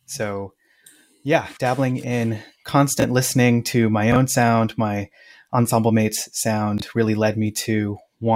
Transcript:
So, yeah, dabbling in constant listening to my own sound, my ensemble mates' sound really led me to